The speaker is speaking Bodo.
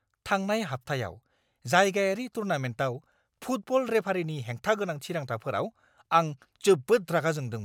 थांनाय हाबथायाव जायगायारि टुर्नामेन्टआव फुटबल रेफारीनि हेंथा गोनां थिरांथाफोराव आं जोबोद रागा जोंदोंमोन।